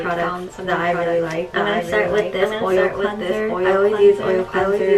I found some new products that I really like. I'm gonna start with this oil cleanser. I always use oil cleanser